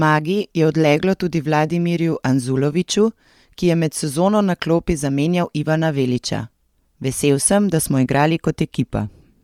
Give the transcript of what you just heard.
zmagi je odleglo tudi Vladimirju Anzuloviću, ki je med sezono na klopi zamenjal Ivana Velića: 'Vesel sem, da smo igrali kot ekipa.